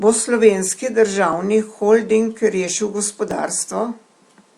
Bo slovenski državni holding rešil gospodarstvo?